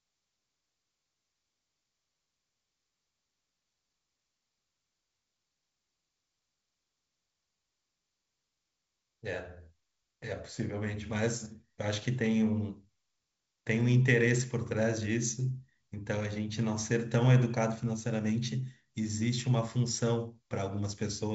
É. É, possivelmente, mas eu acho que tem um, tem um interesse por trás disso. Então, a gente não ser tão educado financeiramente, existe uma função para algumas pessoas